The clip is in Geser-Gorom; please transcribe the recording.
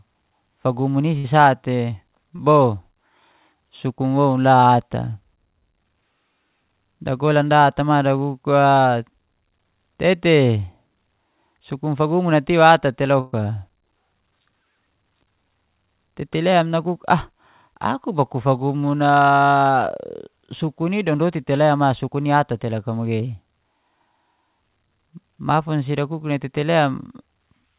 fagumun i si sate, bo sukun woun la ata? Dakolan da atamari dakuk "tete sukun fagumun ata iwa ata tei loka'. Tete lem nakuk "ah aku bakufagumun a dodan roti tela sukun i ata tei loka i magei?"Mafun si dakuk nai tete lem